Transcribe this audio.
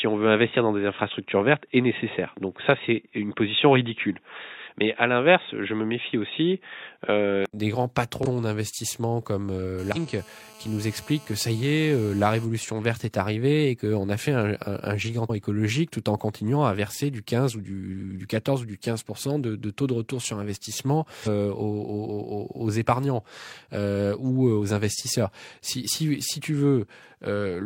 on veut investir dans des infrastructures vertes, est nécessaire. Donc ça, c'est une position ridicule. Mais à l'inverse, je me méfie aussi euh, des grands patrons fonds d'investissement comme Larry Fink, qui nous explique que ça y est, la révolution verte est arrivée et qu'on a fait un, gigantesque écologique tout en continuant à verser du 15 ou du, 14 ou du 15% de, taux de retour sur investissement aux, épargnants ou aux investisseurs. Si, tu veux, le